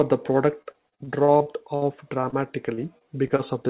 the product dropped off dramatically because of the